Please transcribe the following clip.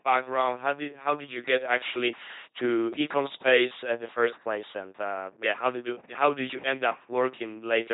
background. How did, how did you get actually to ecom space at the first place? And uh, yeah, how did, you, how did you end up working later